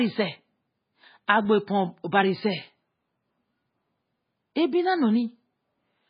se agbo epo obari se ebi na nno ni